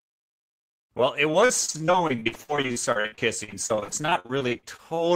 Well, it was snowing before you started kissing, so it's not really totally